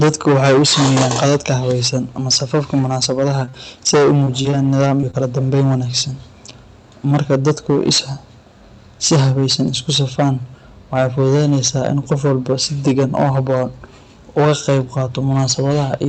Dadka waxay u sameeyaan qadadka habaysan ama safafka munaasabadaha si ay u muujiyaan nidaam iyo kala dambeyn wanaagsan. Marka dadku si habaysan isku safaan, waxay fududeynaysaa in qof walba si degan oo habboon uga qayb qaato munaasabadda